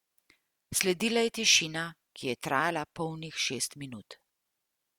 Sledila je tišina, ki je trajala polnih šest minut.